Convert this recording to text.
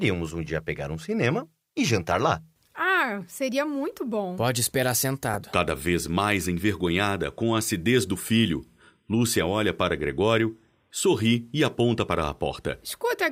deveríamos um dia pegar um cinema e jantar lá. Ah, seria muito bom. Pode esperar sentado. Cada vez mais envergonhada com a acidez do filho, Lúcia olha para Gregório, sorri e aponta para a porta. Escuta,